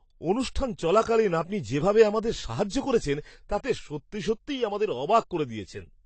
অনুষ্ঠান চলাকালীন আপনি যেভাবে আমাদের সাহায্য করেছেন তাতে সত্যি সত্যিই আমাদের অবাক করে দিয়েছেন!